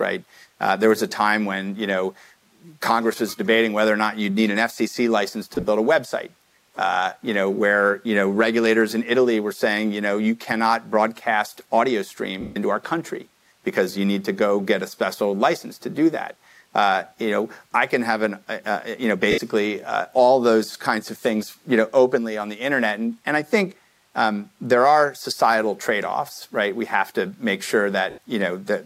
right? Uh, there was a time when you know Congress was debating whether or not you'd need an FCC license to build a website. Uh, you know, where, you know, regulators in Italy were saying, you know, you cannot broadcast audio streams into our country because you need to go get a special license to do that. Uh, you know, I can have an, uh, uh you know, basically uh, all those kinds of things, you know, openly on the internet. And, and I think um, there are societal trade-offs, right? We have to make sure that, you know, that